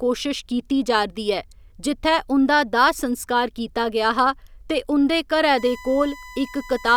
कोशश कीती जा'रदी ऐ, जित्थै उं'दा दाह्‌‌ संस्कार कीता गेआ हा, ते उं'दे घरै दे कोल इक